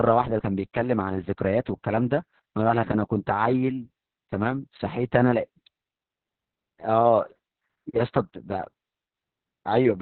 مره واحده كان بيتكلم عن الذكريات والكلام ده مره لك مم. انا كنت عيل تمام صحيت انا لق... اه يا اسطى بت- بقى- ايوه